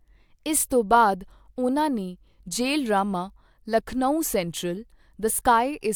ਇਸ ਤੋਂ ਬਾਅਦ ਉਨ੍ਹਾਂ ਨੇ ਜੇਲ੍ਹ drama 'Lucknow central', 'the sky is